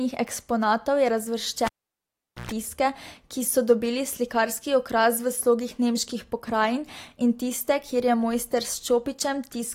eksponatov je razvrščenih prvotiske, ki so dobili slikarski okras v slogih nemških pokrajin, in tiste, kjer je mojster s čopičem